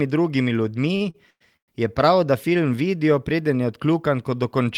drugimi ljudmi, je prav, da film vidijo, preden je odkljukan kot dokončan.